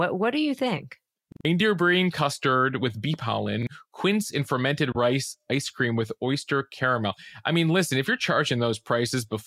What What do you think? Reindeer brain custard with bee pollen, quince and fermented rice ice cream with oyster caramel. I mean, listen, if you're charging those prices before